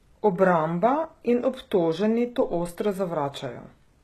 Obramba in obtoženi to ostro zavračajo.